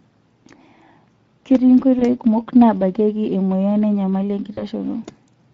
Ketii nkoitoi kumok naabakieki emoyian ennyamali enkitashoto.